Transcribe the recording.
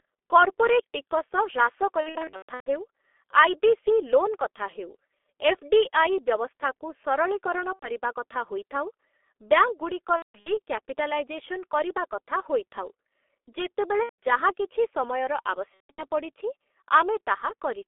Corporate ଟିକସ ହ୍ରାସ କରିବା କଥା ହେଉ, ଆଇ.ବି.ସି. ଲୋନ୍ କଥା ହେଉ, ଏଫ୍‌.ଡ଼ି.ଆଇ. ବ୍ୟବସ୍ଥାକୁ ସରଳୀକରଣ କରିବା କଥା ହୋଇଥାଉ, ବ୍ୟାଙ୍କ୍‌ଗୁଡ଼ିକର ରିକ୍ୟାପିଟାଲାଇଜେସନ୍ କରିବା କଥା ହୋଇଥାଉ, ଯେତେବେଳେ ଯାହା କିଛି ସମୟର ଆବଶ୍ୟକତା ପଡ଼ିଛି ଆମେ ତାହା କରିଛୁ